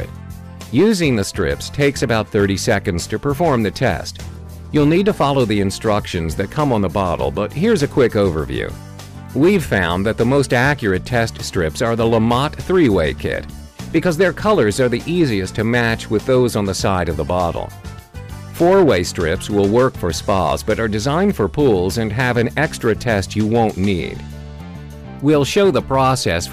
Using the strips takes about 30 seconds to perform the test. You'll need to follow the instructions that come on the bottle, but here's a quick overview. We've found that the most accurate test strips are the Lamotte 3-way kit, because their colors are the easiest to match with those on the side of the bottle. Four-way strips will work for spas but are designed for pools and have an extra test you won't need. We'll show the process